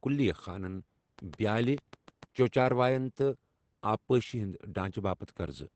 قُلی خانَن بِیالہِ ، چو٘ چارواین تہٕ آ پٲشی ہٕنٛد ڈانٛچہٕ باپت قَرضہٕ۔